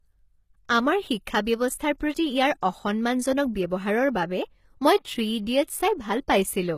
আমাৰ শিক্ষা ব্যৱস্থাৰ প্ৰতি ইয়াৰ অসন্মানজনক ব্যৱহাৰৰ বাবে মই "থ্ৰী ইডিয়টছ" চাই ভাল পাইছিলো।